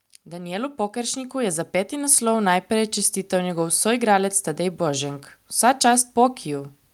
Danijelu Pokeršniku je za peti naslov najprej čestital njegov soigralec Tadej Boženk: 'Vsa čast Pokiju.